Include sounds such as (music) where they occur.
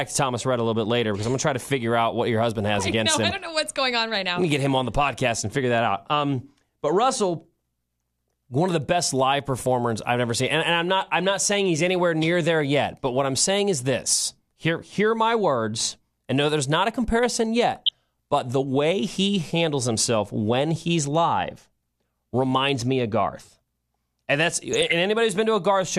to Thomas Rhett a little bit later because I'm going to try to figure out what your husband has (laughs) I against know, him. I don't know what's going on right now. We get him on the podcast and figure that out. Um, but Russell one of the best live performers I've ever seen. And, and, I'm not I'm not saying he's anywhere near there yet, but what I'm saying is this. Hear hear my words and no there's not a comparison yet, but the way he handles himself when he's live reminds me of Garth. And that's and anybody who's been to a Garth show,